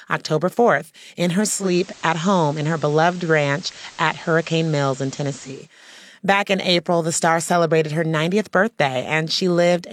October 4th, in her sleep at home in her beloved ranch at Hurricane Mills in Tennessee. Back in April, the star celebrated her 90th birthday and she lived